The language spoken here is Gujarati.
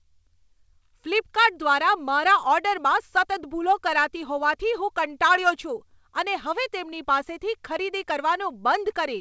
ફ્લીપકાર્ટ દ્વારા મારા ઓર્ડરમાં સતત ભૂલો કરાતી હોવાથી હું કંટાળ્યો છું અને હવે તેમની પાસેથી ખરીદી કરવાનું બંધ કરીશ.